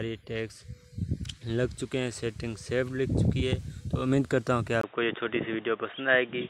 tax लग चुके हैं सेटिंग सेव लग चुकी है तो उम्मीद करता हूँ कि आपको ये छोटी सी वीडियो पसंद आएगी